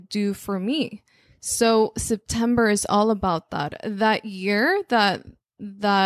do for me. So September is all about that. That year that that